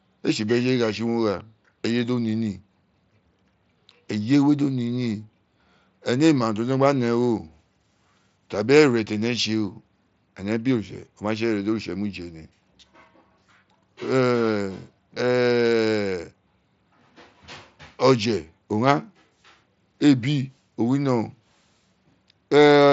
éè tsí bí eye gha tsí owun o gháà ẹyewe dò nini ẹyewe dò nini ene éè ma urun tí o gba né réèn̄ o tabì érè tí éṅè tsí o énè bì oritse o ma tse érè dí oritse dì o mu érè énè mu énè éè ọjẹ o gháàn ebi o wu no éè